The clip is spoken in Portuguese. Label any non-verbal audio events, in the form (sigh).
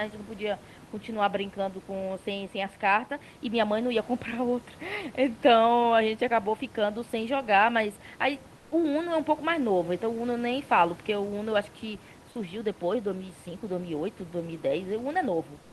A gente não podia continuar brincando com sem, sem as cartas e minha mãe não ia comprar outra. (laughs) Então a gente acabou ficando sem jogar, mas aí o Uno é um pouco mais novo, então o Uno eu nem falo, porque o Uno eu acho que surgiu depois, dois dois dois mil mil e e cinco oito dois mil e dez o Uno é novo.